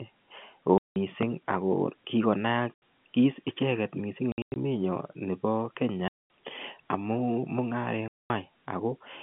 oo mising ago kikonaakis icheget mising en emenyon nebo Kenya amu mungarengwai. Ago